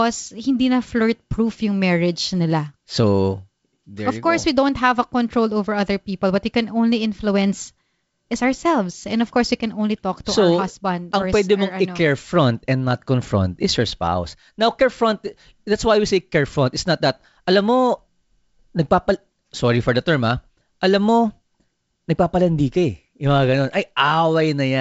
because hindi na flirt-proof yung marriage nila. So, there Of course, go. we don't have a control over other people, but we can only influence is ourselves. And of course, we can only talk to so, our husband. Ang or, pwede mong or, ano. i-carefront and not confront is your spouse. Now, care front, that's why we say care front. It's not that, alam mo, nagpapal... Sorry for the term, ha? Ah. Alam mo, nagpapalandi ka eh. Yung mga ganun. Ay, away na yan.